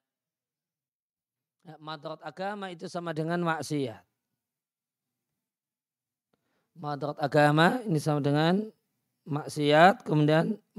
Nah, madarat agama itu sama dengan maksiat. Madarat agama ini sama dengan maksiat, kemudian